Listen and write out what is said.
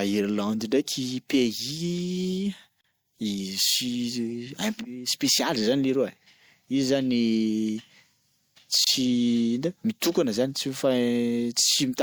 Irlande ndraiky pays isu- un peu spesialy zany leroa e, izy zany tsy ino, mitokana zany tsy mifa- tsy